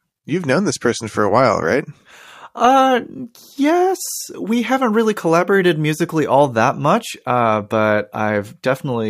You've known this person for a while, right? Uh, yes. We haven't really collaborated musically all that much, uh, but I've definitely